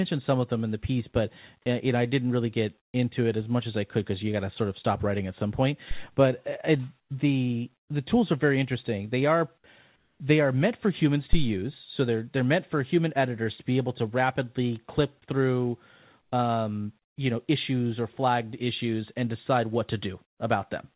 mentioned some of them in the piece, but uh, you know, I didn't really get into it as much as I could because you got to sort of stop writing at some point. But uh, uh, the, the tools are very interesting. They are, they are meant for humans to use. So they're, they're meant for human editors to be able to rapidly clip through, um, you know issues or flagged issues and decide what to do about them